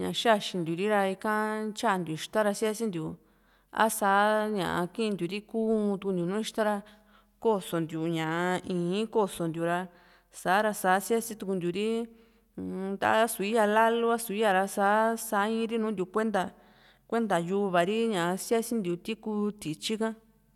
ña xaxintíu ri ra ika tyantíu ixta ra siasíntiu a´sá ña lintiu ri kuntíu uu´n tukuntiu nú ixta ra kosontiu ii´n kosontiu ra sa´ra sá siatukuntiu ri u-m a´su íya lalu a´su íya ra sa sá ii´ri nuntiu kuenta yuva ri siasintiu ti kú tityi ká